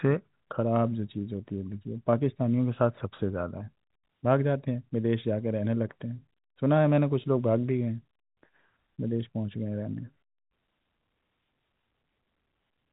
खराब जो चीज़ होती है देखिए पाकिस्तानियों के साथ सबसे ज़्यादा है भाग जाते हैं विदेश जाके रहने लगते हैं सुना है मैंने कुछ लोग भाग भी गए हैं विदेश पहुंच गए रहने